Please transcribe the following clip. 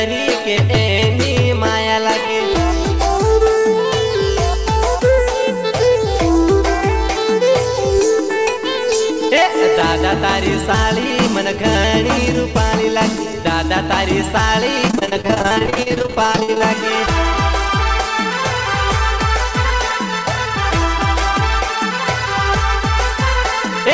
करी के एनी माया लगी दादा तारी साली मन घनी रूपाली लगी दादा तारी साली मन घनी रूपाली लगी